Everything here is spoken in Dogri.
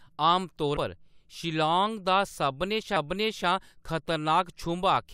आमतौरा पर शिलांग दा सभनें शा सभनें शा खतरनाक छुंभ आखेआ